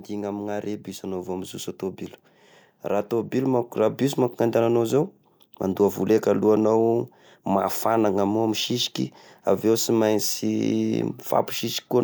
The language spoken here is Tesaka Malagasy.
mandigny amy arret bus agnao vo mizoso a tôbilo, raha tôbilo manko raha bus manko ny andehagnanao zao mandoa vola eka aloha agnao, mafagna agnao amigny ao misisiky, avy eo sy mainsy mifampisisiky koa